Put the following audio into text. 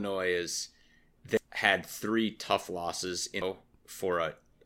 Illinois is, they've had three tough losses in row for a